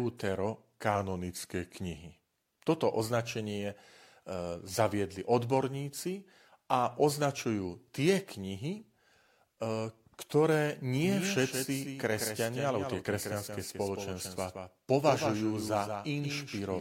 deuterokanonické knihy. Toto označenie e, zaviedli odborníci a označujú tie knihy, e, ktoré nie všetci kresťania alebo tie kresťanské spoločenstva považujú za inšpirované.